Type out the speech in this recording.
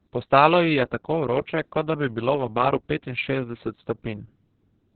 Postalo ji je tako vroče, kot da bi bilo v baru petinšestdeset stopinj.